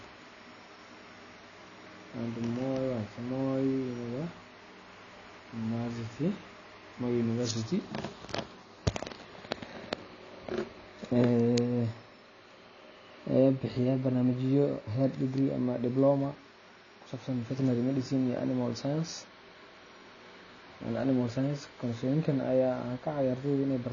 University ayaa bixiya barnaamijyo heer degree iyo diploma ah oo ku saabsan veterinary medicine and animal science. Koorsooyinkan ayaa ka caawiya ardayda inay